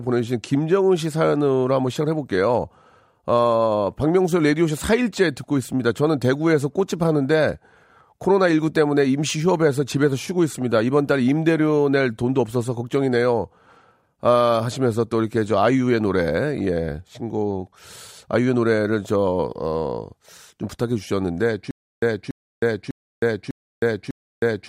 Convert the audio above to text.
보내주신 김정은 씨 사연으로 한번 시작해 을 볼게요. 어, 박명수 레디오쇼 4일째 듣고 있습니다. 저는 대구에서 꽃집 하는데 코로나19 때문에 임시 휴업해서 집에서 쉬고 있습니다. 이번 달 임대료 낼 돈도 없어서 걱정이네요. 아, 하시면서 또 이렇게 저 아이유의 노래, 예, 신곡 아이유의 노래를 저 어. 좀 부탁해 주셨는데 준비는